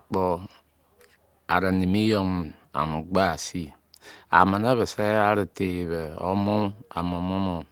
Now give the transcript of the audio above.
akpọ, ari nimi yo mo a mọ gba sin. Amini bisi ari tei yi be, wo mọ amiọmọ mọ